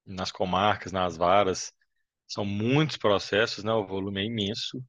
nas comarcas, nas varas, são muitos processos, né? O volume é imenso,